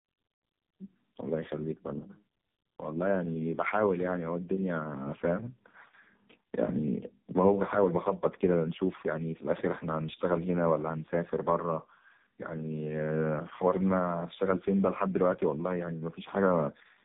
الله يخليك والله والله يعني بحاول يعني اهو الدنيا فاهم يعني بهو بحاول بخبط كده نشوف يعني في الآخر احنا هنشتغل هنا ولا هنسافر برا يعني آه، حوار ان انا اشتغل فين ده لحد دلوقتي والله يعني مفيش حاجة